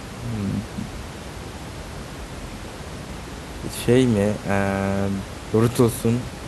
Hmm. Şey mi? Eee Doritos'un